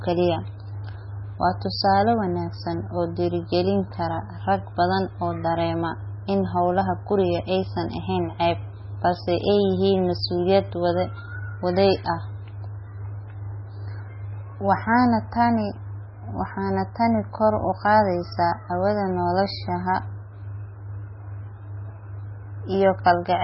saabuunta